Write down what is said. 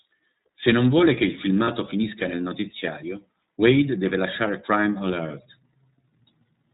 Se non vuole che il filmato finisca nel notiziario, Wade deve lasciare Crime Alert.